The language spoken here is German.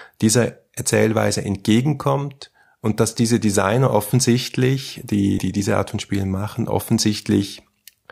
dieser Erzählweise entgegenkommt und dass diese Designer offensichtlich, die, die diese Art von Spielen machen, offensichtlich